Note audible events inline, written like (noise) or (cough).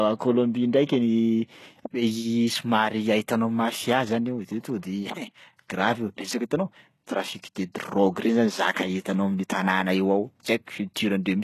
Eoa Kolombia ndraiky pays somary ahitanao mafia zany ao e, de io tonga de (laughs) gravy io e, resaka hitanao trafique de drogue reny zany zaka hitanao amin'io tanÃ na io ao tsy haiko culturandreo